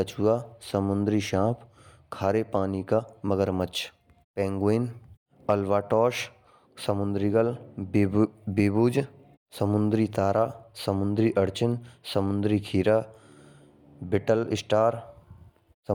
कछुआ समुद्री सर्प, खारे पानी का मगरमच्छ। पेंगुइन अल्बाट्रोस समुद्रगल, बेबूज समुद्री तारा समुद्री अर्च। समुद्री खीरा वित्थल स्टार,